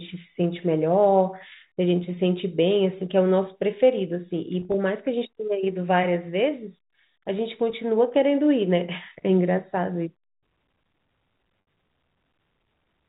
se sente melhor, que a gente se sente bem, assim, que é o nosso preferido, assim. E por mais que a gente tenha ido várias vezes, a gente continua querendo ir, né? É engraçado isso.